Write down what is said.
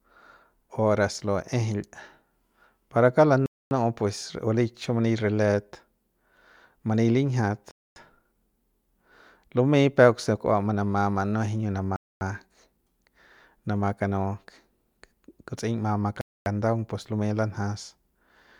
horas lu'uey ejeil para kauk lanu'u pues balik chu mani re let many linjiat lumey peuk se kua manama manuejeiñ manama manama kanu kutseiñma ma kandaung pues lumy lanjas